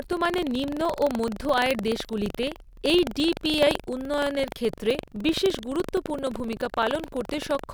বর্তমানে নিম্ন ও মধ্য আয়ের দেশগুলিতে এই ডিপিআই উন্নয়নের ক্ষেত্রে বিশেষ গুরুত্বপূ্র্ণ ভূমিকা পালন করতে সক্ষম